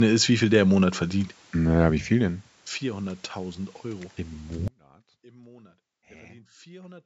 ist, wie viel der im Monat verdient. Naja, wie viel denn? 400.000 Euro. Im Monat? 400.000